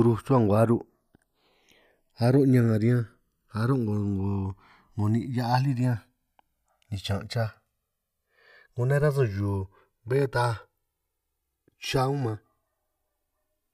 kuruj rruhua 'ngo aru' aro' ñan riñan aro', 'ngo 'ngo ni' hia'aj lí riñanj ni chiñan' xaj 'ngo nej rasun hiu bé ta chaa unj man.